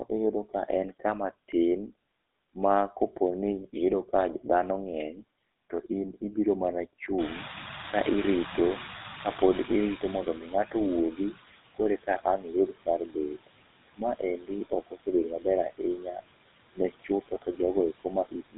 iyudo ka en kamatin ma koponi iyudo ka dhano ng'eny to in ibiro mana chung' ka irito ka pod irito mondo mi ng'ato owuogi koro eka ang' iyud kar bet. Ma endi ok osebedo maber ahinya ne chutho to jogo eko ma it